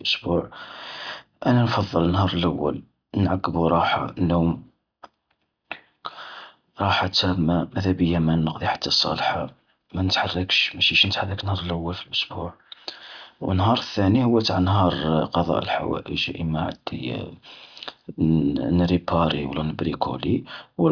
الأسبوع، أنا نفضل النهار الأول نعقبو راحة، نوم، راحة تامة، ماذا بيا ما نقضي حتى صالحة، ما نتحركش منشتيش نتحرك نهار الأول في الأسبوع. ونهار الثاني هو تاع نهار قضاء الحوائج، اما عدي ن-نريباري ولا نبريكولي ولا